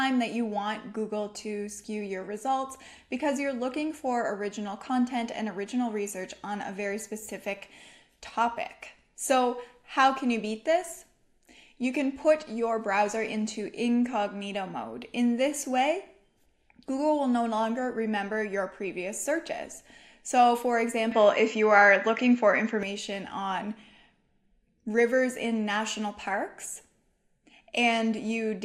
that you want Google to skew your results because you're looking for original content and original research on a very specific topic. So, how can you beat this? You can put your browser into incognito mode. In this way, Google will no longer remember your previous searches. So, for example, if you are looking for information on rivers in national parks, and you